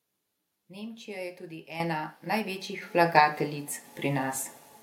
Nemčija je tudi ena največjih vlagateljic pri nas.